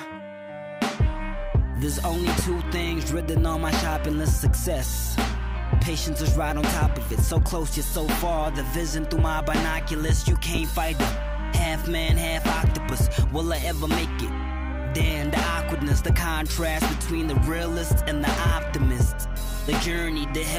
There's only two things written on my shopping list success. Patience is right on top of it, so close yet so far. The vision through my binoculars, you can't fight it. Half man, half octopus, will I ever make it? Then the awkwardness, the contrast between the realist and the optimist. The journey, the hip